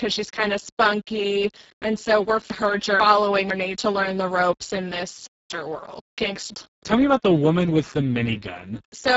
because she's kind of spunky. And so we're following her journey to learn the ropes in this gangster world. Tell me about the woman with the minigun.